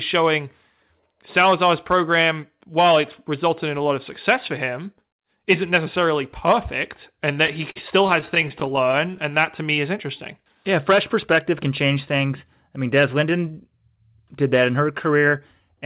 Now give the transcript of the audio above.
showing Salazar's program, while it's resulted in a lot of success for him, isn't necessarily perfect and that he still has things to learn. And that to me is interesting. Yeah, fresh perspective can change things. I mean, Des Linden did that in her career.